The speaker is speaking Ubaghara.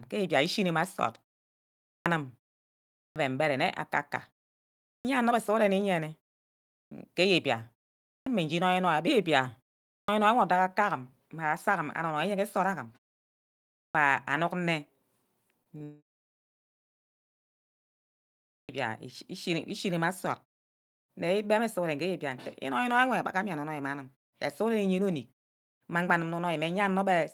ke evia ishimma nsort amim ven bere-mme akaka aya nor sughuren uyene ke eyebia amim mme nje inon-inoi abi bia inoi wor akaka agim mme asasor agim anomeye ke nsort agim abbe anug nne mbiang ishinima nsort, nne igbehe sughuren ke ibiang nte inoi-inoi egbi abbe gam mme anim je sughuren uyene enick mmang bah ngume noi-noi mme ayana agim